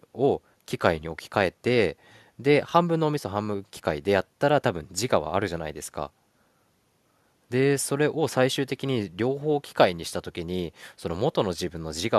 を機械に置き換えてで半分脳みそ半分機械でやったら多分自我はあるじゃないですか。で、それを最終的に両方機械にした時に、その元の自分の自我